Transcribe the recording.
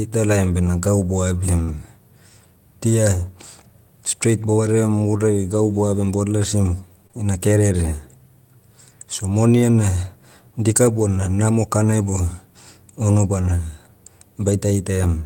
heitalaiam bena gau boabim. Dia, straight bovaream urai gau boabim bolasim, ina kerere. So moni ena, dika bona namo kanai bo, unubana, baita itaiam.